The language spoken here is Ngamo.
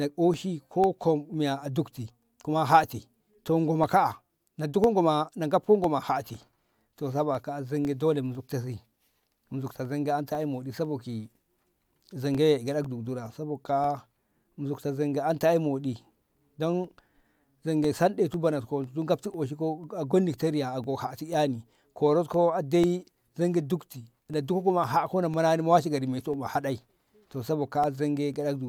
na oshi ko kom miya a dukti kuma hati to ngo ma ka'a na dub ko ngo ma ka'a na gabko ngo hati to sabo ka'a zonge dole mu zubte si mu zubte zonge anta ai moɗi sabo ki zonge gyaɗak dudura sabot kaa'a dan zonge anta ai moɗi dan zonge gyaɗaktu bananko sanɗetu oshinko ndu gabti a goni riya hati ƴani korot ko a daa'i zonge dukti na dukko ma a hako manani bu washe gari a mako a goni haɗayi to sabo ka'a zonge gyaɗakko